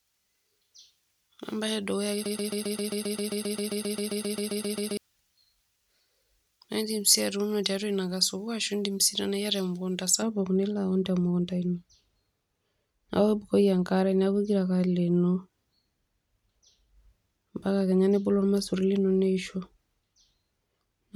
ore embaye edukuya naa kifaa naa in'dim sii atuuno tiatua ina kasuku naa in'dim sii atuuno teniata emukunda sapuk nilo aun te mukunda ino nibukoki enkare neeku igira ake aleenoo empaka kenya nebulu ormaisuri lino neisho